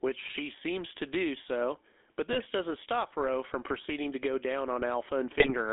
which she seems to do so, but this doesn't stop Ro from proceeding to go down on Alpha and finger